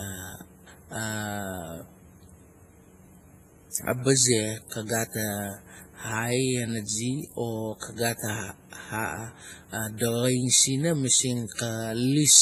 A baze ka gat a ai enegi o ka gat a daxaing sina masing ka lis